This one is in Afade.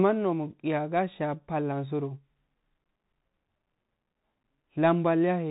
numan no muukeh aga sha pal ansodo lambal yaye